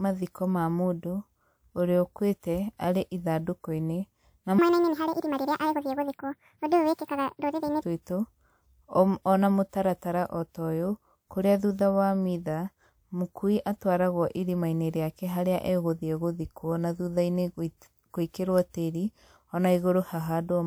mathiko ma mũndũ, ũrĩa ũkuĩte arĩ ithandũkũ-inĩ na mwena-inĩ nĩ harĩ irima rĩrĩa egũthiĩ gũthikwo. Ũndũ ũyũ wĩkĩkaga rũrĩrĩ-inĩ rũitũ, ona mũtaratara o ta ũyũ, kũrĩa thutha wa mitha, mũkui atwaragwo irima-inĩ rĩake harĩa egũthiĩ gũthikwo na thutha-inĩ gwĩkĩrwo tĩĩri o na igũrũ hahandwo